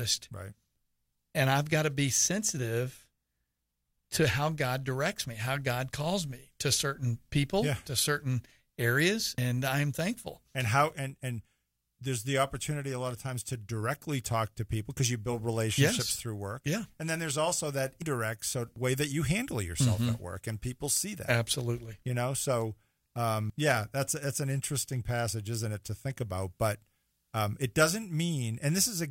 Mm, right. And I've got to be sensitive to how God directs me, how God calls me to certain people, yeah. to certain areas, and I'm thankful. And how and and there's the opportunity a lot of times to directly talk to people because you build relationships yes. through work. Yeah. And then there's also that indirect, so way that you handle yourself mm-hmm. at work, and people see that. Absolutely. You know, so um, yeah, that's that's an interesting passage, isn't it, to think about? But um, it doesn't mean, and this is